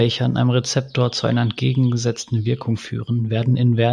welche an einem Rezeptor zu einer entgegengesetzten Wirkung führen, werden inverse